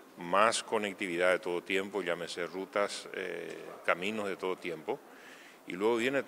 más conectividad de todo tiempo, llámese rutas, caminos de todo tiempo. Y luego viene